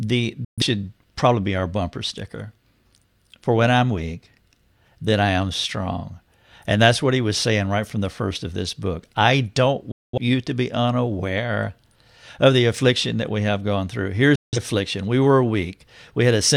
the this should probably be our bumper sticker. For when I'm weak, then I am strong. And that's what he was saying right from the first of this book. I don't you to be unaware of the affliction that we have gone through. Here's affliction we were weak. We had a